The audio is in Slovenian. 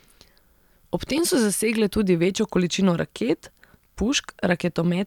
Ob tem so zasegle tudi večjo količino raket, pušk, raketometov,